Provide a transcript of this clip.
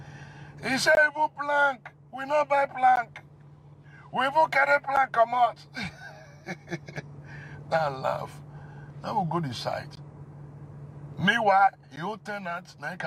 He said, even plank, we not buy plank. We will carry plank, come out. that laugh. Now we go the site. Meanwhile, turn tenant, now you